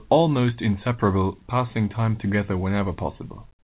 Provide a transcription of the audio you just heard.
"almost inseparable", passing time together whenever possible.